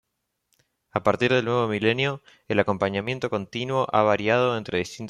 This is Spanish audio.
A partir del nuevo milenio, el acompañamiento continuo ha variado entre distintos